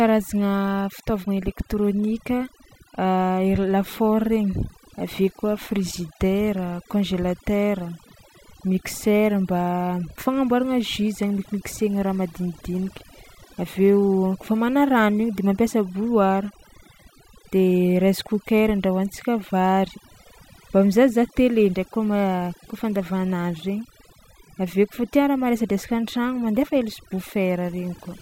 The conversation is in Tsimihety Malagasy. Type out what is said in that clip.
Karazagna fitaovagna elektrônika: ery lafaoro regny, avy eo koa frizidera, congélatera, miksera mba fagnamboaragna jus zainy mikmiksena raha madinidiniky, avy eo kaofa hamana rano igny de mampiasa bouilloire de rice cooker andrahoantsika vary, mba mizahazaha tele ndraiky koa ma- kaofa andavanandro regny avy eo kofa tia raha maresadresaka an-tragno mandefa hely subwoofer regny koa.